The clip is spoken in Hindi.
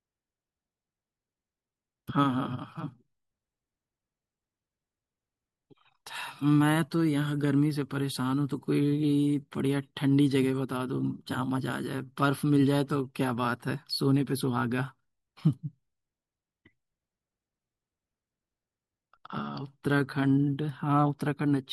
हाँ हाँ हाँ हाँ मैं तो यहाँ गर्मी से परेशान हूँ तो कोई बढ़िया ठंडी जगह बता दो जहाँ मजा आ जाए बर्फ मिल जाए तो क्या बात है सोने पे सुहागा आ, उत्तराखंड हाँ उत्तराखंड अच्छी